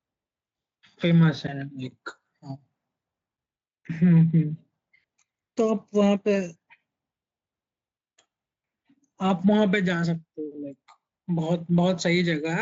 Famous है like हाँ हम्म, हम्म। तो आप वहाँ पे आप वहां पे जा सकते हो लाइक बहुत बहुत सही जगह